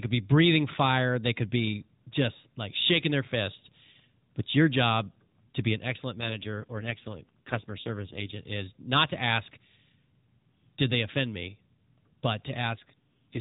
could be breathing fire, they could be just like shaking their fist, but your job to be an excellent manager or an excellent customer service agent is not to ask did they offend me, but to ask is